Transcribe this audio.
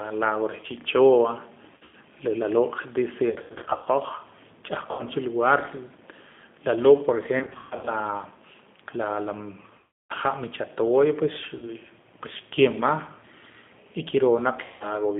lago reh chi'choo va reh lalo'' je'tii cerca reh qahoj ch'ahqon cha lugar laloo' por ejemplo ja'ar laa ha' michatoya pues xkima y kiroo naq